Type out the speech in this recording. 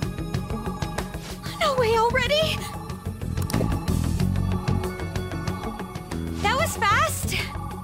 No way already? That was fast.